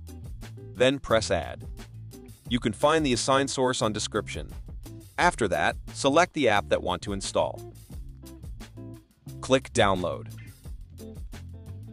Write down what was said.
Then press Add. You can find the assigned source on description. After that, select the app that want to install. Click Download.